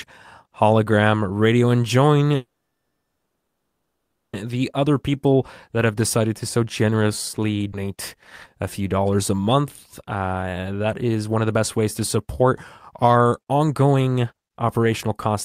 hologram radio and join the other people that have decided to so generously donate a few dollars a month. Uh, that is one of the best ways to support our ongoing operational costs